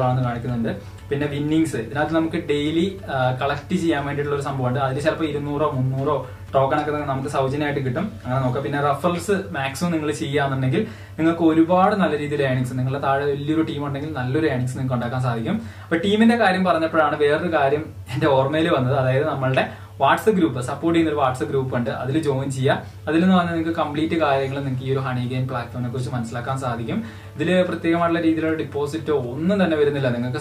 കാണിക്കുന്നുണ്ട് പിന്നെ വിന്നിങ്സ് ഇതിനകത്ത് നമുക്ക് ഡെയിലി കളക്ട് ചെയ്യാൻ വേണ്ടിയിട്ടുള്ള ഒരു സംഭവമുണ്ട് അതിൽ ചിലപ്പോൾ ഇരുന്നൂറോ മുന്നൂറോ ടോക്കൺ ഒക്കെ നമുക്ക് സൗജന്യമായിട്ട് കിട്ടും അങ്ങനെ നോക്കാം പിന്നെ റഫറൽസ് മാക്സിമം നിങ്ങൾ ചെയ്യുകയാണെന്നുണ്ടെങ്കിൽ നിങ്ങൾക്ക് ഒരുപാട് നല്ല രീതിയിൽ ഏണിങ്സ് നിങ്ങളുടെ താഴെ വലിയൊരു ടീം ഉണ്ടെങ്കിൽ നല്ലൊരു ഏണിങ്സ് നിങ്ങൾക്ക് ഉണ്ടാക്കാൻ സാധിക്കും അപ്പോൾ ടീമിൻ്റെ കാര്യം പറഞ്ഞപ്പോഴാണ് വേറൊരു കാര്യം എൻ്റെ ഓർമ്മയിൽ വന്നത് അതായത് നമ്മളുടെ വാട്സപ്പ് ഗ്രൂപ്പ് സപ്പോർട്ട് ചെയ്യുന്ന ഒരു വാട്സപ്പ് ഗ്രൂപ്പ് ഉണ്ട് അതിൽ ജോയിൻ ചെയ്യുക അതിൽ നിന്ന് പറഞ്ഞാൽ നിങ്ങൾക്ക് കംപ്ലീറ്റ് കാര്യങ്ങൾ നിങ്ങൾക്ക് ഈ ഒരു ഹണി ഗെയിം പ്ലാറ്റ്ഫോമിനെ കുറിച്ച് മനസ്സിലാക്കാൻ സാധിക്കും ഇതിൽ പ്രത്യേകമായിട്ടുള്ള രീതിയിലുള്ള ഡിപ്പോസിറ്റോ ഒന്നും തന്നെ വരുന്നില്ല നിങ്ങൾക്ക്